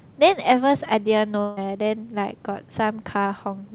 then at first I didn't know eh then like got some car honk